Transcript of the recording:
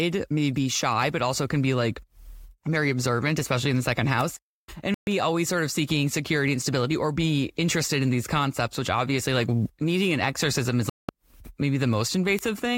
maybe be shy, but also can be like very observant, especially in the second house. And maybe always sort of seeking security and stability or be interested in these concepts, which obviously, like, needing an exorcism is maybe the most invasive thing.